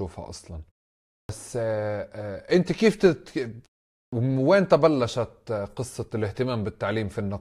بنشوفها اصلا بس أه أه انت كيف تت... وين تبلشت قصه الاهتمام بالتعليم في النقب